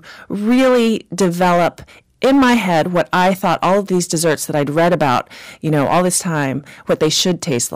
really develop in my head what I thought all of these desserts that I'd read about, you know, all this time, what they should taste